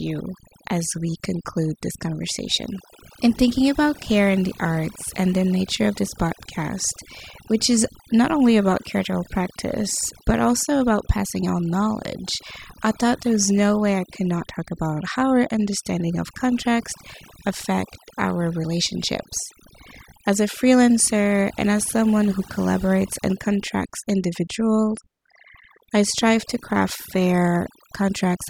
you as we conclude this conversation. In thinking about care in the arts and the nature of this podcast, which is not only about cultural practice, but also about passing on knowledge, I thought there was no way I could not talk about how our understanding of contracts affect our relationships. As a freelancer and as someone who collaborates and contracts individuals, I strive to craft fair contracts